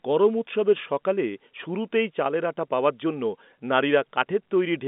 করম উৎসবের সকালে শুরুতেই চালের আটা পাওয়ার জন্য নারীরা কাঠের তৈরি